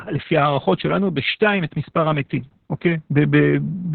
לפי הערכות שלנו, בשתיים את מספר המתים, אוקיי?